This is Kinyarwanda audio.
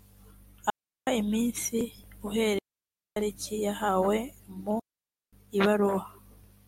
iminsi uhereye itariki yahawe mu ibaruwa.